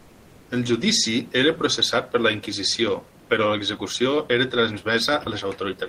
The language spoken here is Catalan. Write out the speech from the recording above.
El judici era processat per la inquisició però l'execució era transmesa a les autoritats